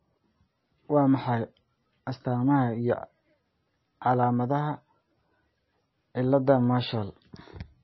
Waa maxay astamaha iyo calaamadaha cilaada Marshall